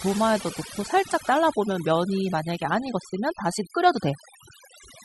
도마에다 놓고 살짝 그 잘라보면 면이 만약에 안 익었으면 다시 끓여도 돼.